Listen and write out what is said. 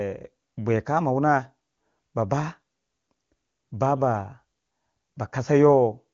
bwiya ka mo wuna ba ba, baba kasa yo